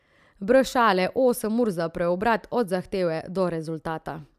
Brez šale, osem ur za preobrat od zahteve do rezultata.